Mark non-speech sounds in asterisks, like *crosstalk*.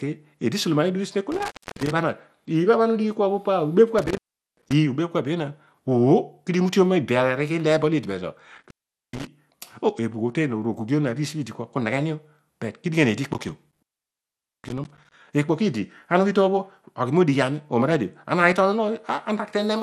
eedi isoloma bho aneghe iibha bho ana adighi kubho poubebh kua ii ubebh kua benaan kedio iru imntiom iba amgha ileebo ilo idi mezo *unintelligible* eebhugho o teena kughughion ariisi ilidikua kuneghe nio. But kidighen eedi ikpoki? ikpoki idi, ana ughi toobho oghi modighi ana taki to non ema aki